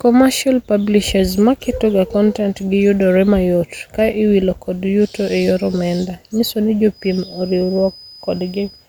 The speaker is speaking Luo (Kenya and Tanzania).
commercial publishers maketo ga kontent gi yudore mayot ka iwilo kod yuto e yor omenda-nyisoni jopiem oriuruok kodgi.